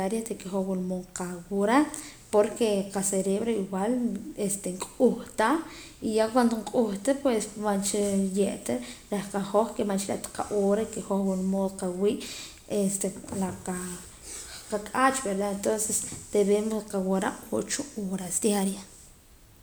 diarias reh que hoj wula mood qawuura porque qacerebro igual nk'uhta y ya cuando nk'uhta pues mancha riye' ta qahoj que mancha re' ta qahora que hoj wula mood qawii' na qaq'aach verda entonces debemos qawuura ocho horas diarias